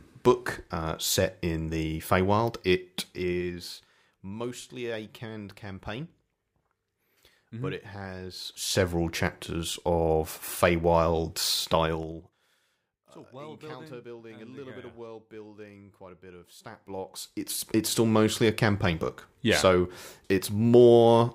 book uh, set in the Feywild. It is mostly a canned campaign, mm-hmm. but it has several chapters of Feywild style. So uh, world encounter building, building a little yeah. bit of world building, quite a bit of stat blocks. It's it's still mostly a campaign book. Yeah. So it's more